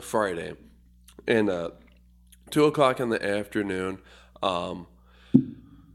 Friday, and uh, two o'clock in the afternoon. Um,